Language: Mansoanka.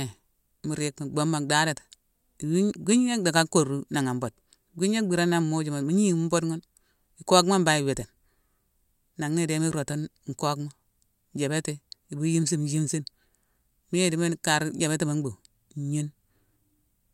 mu riige mu bhuma daadati. Iwigne-gwigna dhicka koru nan gha an budena. Gwigna birani an mujuma, mu gni ghune bude ghune, nkockma mbangh iwitine. Nan na idéma irotane nkockma: jabéti, ibuiyi yimesine-yimesine. Mu yéye idimo kar jabétima mbu; ngnine.